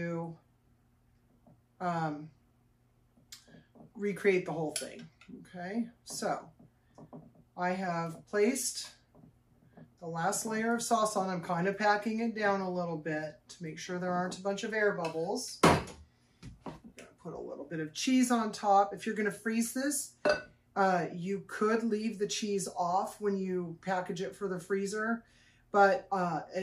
to um, recreate the whole thing. Okay, so I have placed the last layer of sauce on. I'm kind of packing it down a little bit to make sure there aren't a bunch of air bubbles. Put a little bit of cheese on top. If you're gonna freeze this, uh, you could leave the cheese off when you package it for the freezer, but uh, it